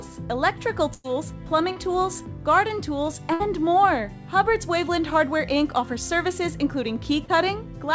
electrical tools, plumbing tools, garden tools, and more. Hubbard's Waveland Hardware Inc. offers services including key cutting,